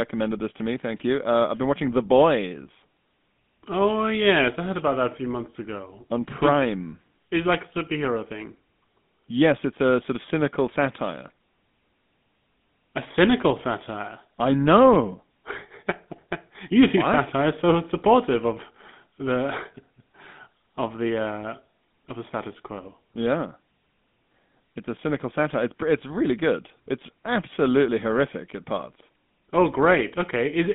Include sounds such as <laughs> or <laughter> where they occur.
recommended this to me, thank you. Uh, I've been watching The Boys. Oh yes, I heard about that a few months ago on Prime. Is like a superhero thing. Yes, it's a sort of cynical satire. A cynical satire. I know. <laughs> Usually, satire is so supportive of the <laughs> of the uh, of the status quo. Yeah. It's a cynical satire. It's it's really good. It's absolutely horrific at parts. Oh, great. Okay. Is it